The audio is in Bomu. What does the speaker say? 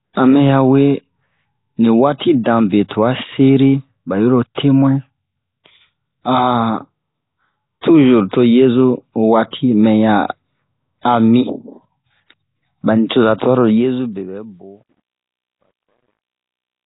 A mɛ yawe ni waati dan be tu'a sere ba yiro temu'in tuzur to yezu waati mɛya a mi ba nicoza tuwa ro yezu bebɛ bo ba tuwa ro lo bebo